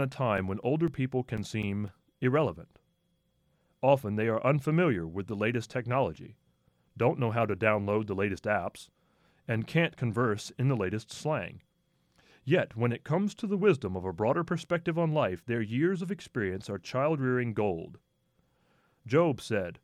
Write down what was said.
a time when older people can seem irrelevant. Often they are unfamiliar with the latest technology, don't know how to download the latest apps, and can't converse in the latest slang. Yet, when it comes to the wisdom of a broader perspective on life, their years of experience are child rearing gold. Job said,